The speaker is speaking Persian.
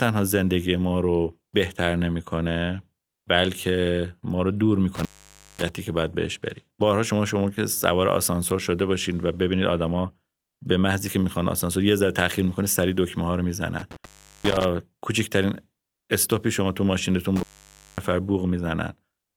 تنها زندگی ما رو بهتر نمیکنه بلکه ما رو دور میکنه حقیقتی که باید بهش بریم بارها شما شما که سوار آسانسور شده باشین و ببینید آدما به محضی که میخوان آسانسور یه ذره تاخیر میکنه سری دکمه ها رو میزنن یا کوچکترین استوپی شما تو ماشینتون نفر بوغ میزنن